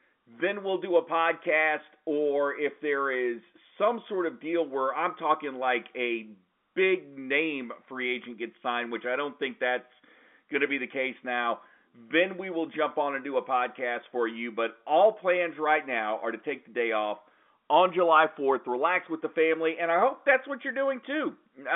then we'll do a podcast. Or if there is some sort of deal where I'm talking like a big name free agent gets signed, which I don't think that's going to be the case now, then we will jump on and do a podcast for you. But all plans right now are to take the day off on July 4th, relax with the family, and I hope that's what you're doing too,